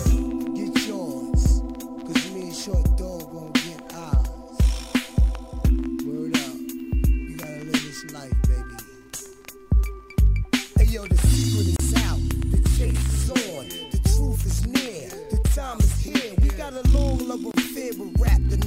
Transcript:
Word, get yours. Cause me and Short Dog gon' get ours. Word up. You gotta live this life, baby. Hey yo, the secret is out. The chase is on. The truth is near. The time is here. We got a long love affair with rap that